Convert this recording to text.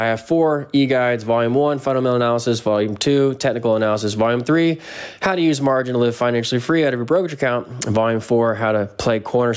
I have four e-guides, volume one, fundamental analysis, volume two, technical analysis, volume three. How to Use Margin to Live Financially Free Out of Your Brokerage Account, Volume 4, How to Play Cornerstone